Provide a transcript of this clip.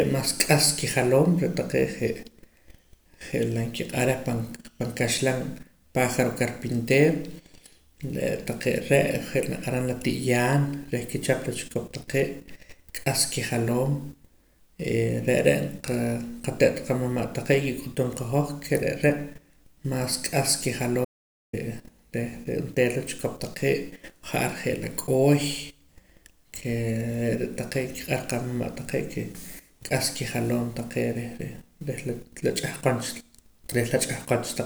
más k'as kijaloom re' taqee' je' je' la nkiq'ar reh pan kaxlan pájaro carpintero re' taqee' re' je' naq'aram la ti'yaan reh kichap la chikop taqee' k'as kijaloom e re' re' qa qate't qamama' taqee' kik'utum qahoj ke re' re' más k'as kijaloom re' reh re' onteera la chikop taqee' ja'ar je' la k'ooy kee re' taqee' nkiq'ar qamama' taqee' ke k'as kijaloom taqee' reh reh reh la ch'ahqon cha reh la ch'ahqon cha